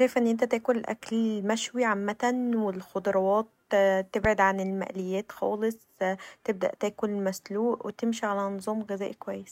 شايفه انك تاكل اكل مشوي عمتا و الخضراوات تبعد عن المقليات خالص تبدا تاكل مسلوق وتمشي علي نظام غذائي كويس